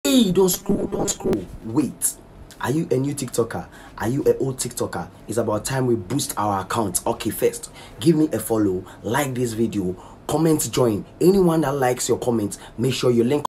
Hey, don't scroll, don't scroll. Wait. Are you a new TikToker? Are you an old TikToker? It's about time we boost our account. Okay, first, give me a follow, like this video, comment, join. Anyone that likes your comment, make sure you link